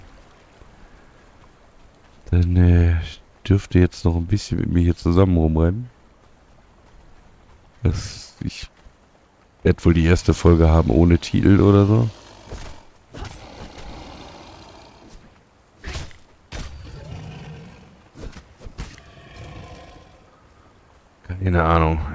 Dann äh, dürfte jetzt noch ein bisschen mit mir hier zusammen rumrennen. Das, ich werde wohl die erste Folge haben ohne Titel oder so. keine Ahnung.